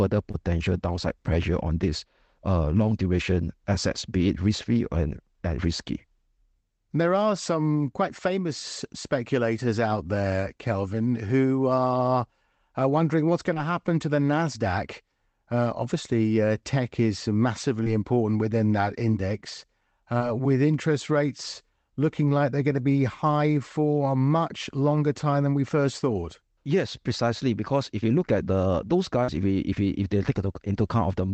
potential downside pressure on this uh, long duration assets, be it risk free and, and risky. There are some quite famous speculators out there, Kelvin, who are uh, wondering what's going to happen to the NASDAQ. Uh, obviously, uh, tech is massively important within that index. Uh, with interest rates looking like they're going to be high for a much longer time than we first thought. Yes, precisely. Because if you look at the those guys, if we, if we, if they take into account of the